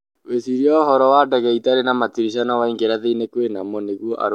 Wecirie ũhoro wa ndege ĩtarĩ na matirisha no waingĩra thĩinĩ kwĩnamo", nĩgũo